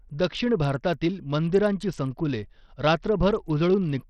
दक्षिण भारतातील मंदिरांची संकुले रात्रभर उजळून